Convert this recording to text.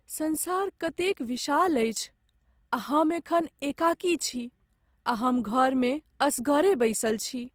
संसार कतेक विशाल अछि आ हम एखन एकाकी छी आ हम घरमे असगरे बैसल छी।